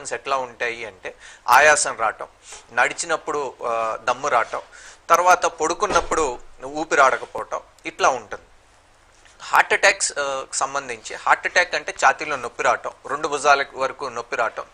ఎట్లా ఉంటాయి అంటే ఆయాసం రావటం నడిచినప్పుడు దమ్ము రావటం తర్వాత పడుకున్నప్పుడు ఊపిరాడకపోవటం ఇట్లా ఉంటుంది హార్ట్ అటాక్స్ సంబంధించి హార్ట్ అటాక్ అంటే ఛాతీలో నొప్పి రావటం రెండు భుజాల వరకు నొప్పి రావటం